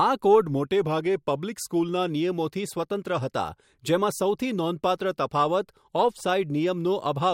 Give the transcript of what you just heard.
આ કોડ મોટેભાગે પબ્લિક સ્કૂલના નિયમોથી સ્વતંત્ર હતા, જેમાં સૌથી નોંધપાત્ર તફાવત ઓફસાઇડ નિયમનો અભાવ